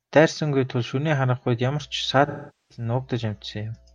дайрсангүй тул шөнийн харанхуйд ямар ч саадгүй нуугдаж амжсан юм.